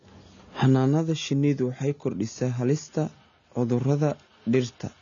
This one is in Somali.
Xannaanada shinnidu waxay kordhisaa halista cudurada dhirta.